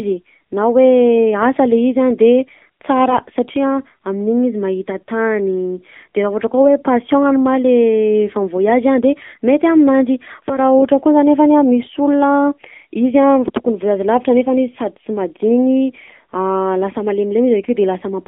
izy na hoe asa le izy a de tsara satria amin'iny izy mahita tany de raha ohatra koa hoe passion-ny ma le efa mi-voyage a de mety aminanjy fa raha ohatra ko nefany a misy olona izy a tokony hi-voyage lavitra nefa izy sady tsy mahadigny lasa malemilemy izy avakeo de lasa